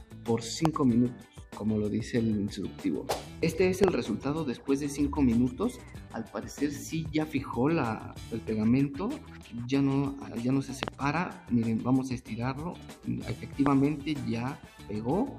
por 5 minutos, como lo dice el instructivo. Este es el resultado después de 5 minutos. Al parecer sí ya fijó la, el pegamento, ya no, ya no se separa. Miren, vamos a estirarlo. Efectivamente ya pegó,